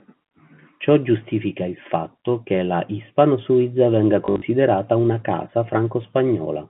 Ciò giustifica il fatto che la Hispano-Suiza venga considerata una Casa franco-spagnola.